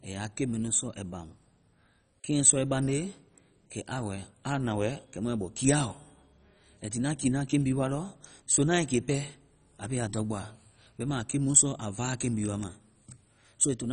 ai a keŋ mɛnu sɔ ai baŋ. Keŋ sɔe baŋde, kɛ a wɛ-kɛ a na wɛ kɛmu ai bɔ kiiaɔ. Ai ti na kiina keŋ bi wa lɔ, sonae ke pɛ a be a dɔgbɔa. Bɛma a keŋ mu sɔ, a vaa keŋ bi wa ma. so ai to